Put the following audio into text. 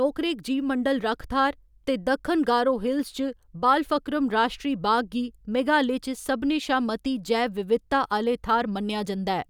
नोकरेक जीवमंडल रक्ख थाह्‌‌‌र ते दक्खन गारो हिल्स च बालफक्रम राश्ट्री बाग गी मेघालय च सभनें शा मती जैव विविधता आह्‌‌‌ले थाह्‌‌‌र मन्नेआ जंदा ऐ।